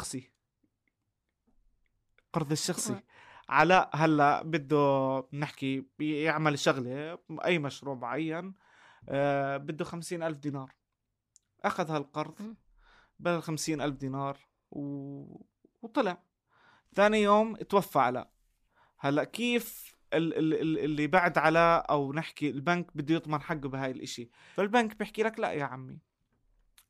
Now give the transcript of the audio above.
الشخصي قرض الشخصي علاء هلا بده نحكي يعمل شغله اي مشروع معين آه، بده خمسين ألف دينار أخذ هالقرض بدل خمسين ألف دينار و... وطلع ثاني يوم توفى علاء هلا كيف اللي بعد على او نحكي البنك بده يضمن حقه بهاي الاشي فالبنك بيحكي لك لا يا عمي